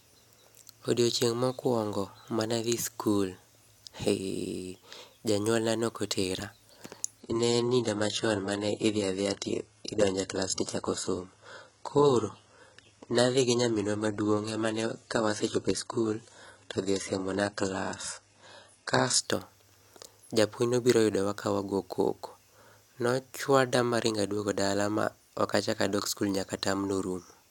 Odiochieng' mokwongo manadhi skul, heee! janyuolna nokotera. Neen iga machon manidhiadhia ti idonje klas tichako somo. Koro, nadhi gi nyaminwa maduong' emane kawasechope skul to odhi osiemona klas. Kasto, japuonj nobiro oyudowa kawagokoko. Nochwada maringa duogo dala ma okachaka dok skul nyaka term no orumo.